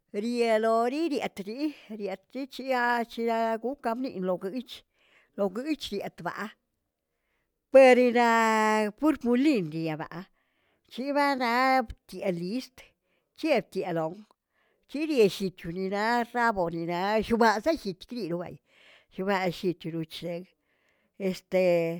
rielori rietli rietli chiria'a chiriaꞌ gokamiꞌi logyich, logyich yetba'a periraꞌ purpulin diyebaꞌa chibazaꞌa btiꞌe list, chiꞌetialon, chirillitorira xaboninaꞌa shubazayet biliꞌiloꞌ baayii shubazallit churichet este